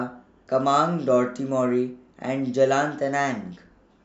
and Jalan Tenang